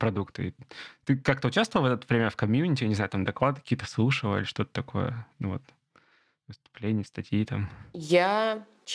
продукты. Ты как-то участвовал в это время в комьюнити, не знаю, там доклады какие-то слушала или что-то такое? Ну вот, выступления, статьи там. Я,